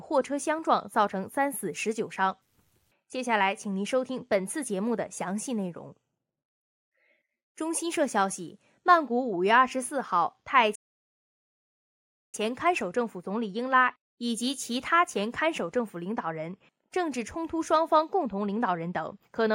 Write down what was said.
货车相撞，造成三死十九伤。接下来，请您收听本次节目的详细内容。中新社消息。曼谷五月二十四号，泰前看守政府总理英拉以及其他前看守政府领导人、政治冲突双方共同领导人等可能